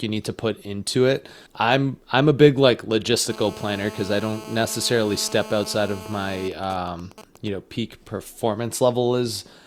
you need to put into it. I'm I'm a big like logistical planner because I don't necessarily step outside of my um, you know peak performance level as